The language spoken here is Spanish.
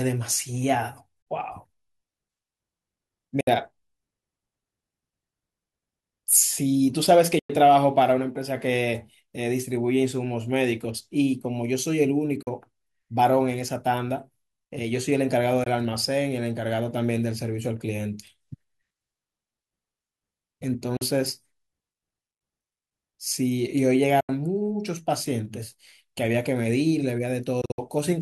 demasiado. Wow. Mira, si tú sabes que trabajo para una empresa que eh, distribuye insumos médicos y como yo soy el único varón en esa tanda, eh, yo soy el encargado del almacén y el encargado también del servicio al cliente. Entonces... Sí, y hoy llegaron muchos pacientes que había que medirle, había de todo, cosa